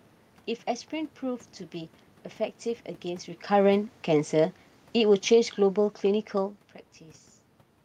if aspirin proves to be effective against recurrent cancer it will change global clinical practice